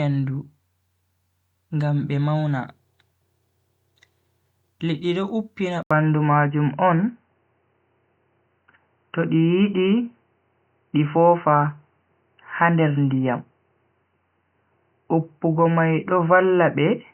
hendu ngam be mauna. liddi do uppina bandu majum on to di yidi di fofa ha nder ndiyam. uppugo mai do valla be